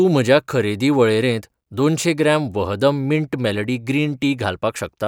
तूं म्हज्या खरेदी वळेरेंत दोनशें gram Vahdam mint melody green tea घालपाक शकता?